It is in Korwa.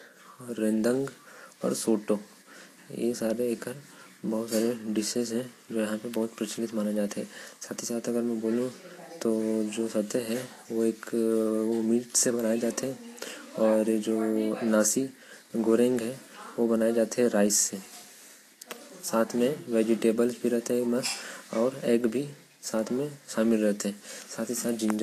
मन ज्यादा खाथे।